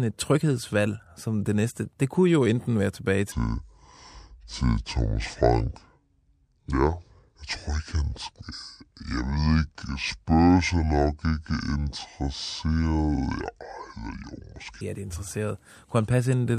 et tryghedsvalg som det næste. Det kunne jo enten være tilbage til, til Thomas Frank. Ja. Jeg tror ikke, han... Jeg ved ikke, Spurs er nok ikke interesseret. Ja, eller jo, måske er det interesseret. Kunne han passe ind i det